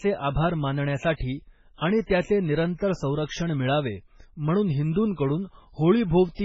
आभार मानण्यासाठी आणि त्याचे निरंतर संरक्षण मिळावे म्हणून हिंदूंकडून होळीभोवती